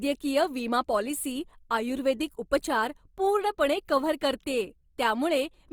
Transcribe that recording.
वैद्यकीय विमा पॉलिसी आयुर्वेदिक उपचार पूर्णपणे कव्हर करतेय, त्यामुळं